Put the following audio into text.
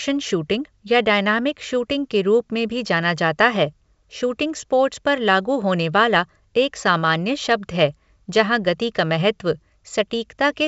action shooting या dynamic shooting के रूप में भी जाना जाता है, शूटिंग स्पोर्ट्स पर लागू होने वाला एक सामान्य शब्द है जहाँ गति का महत्व सटीकता के